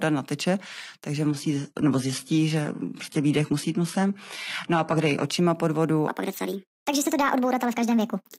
nateče, takže musí, nebo zjistí, že prostě výdech musí jít nosem. No a pak jde i očima pod vodu a pak jde celý. Takže se to dá odbourat, ale v každém věku.